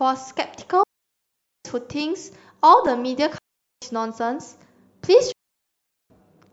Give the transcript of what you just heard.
for sceptical who thinks all the media is nonsense please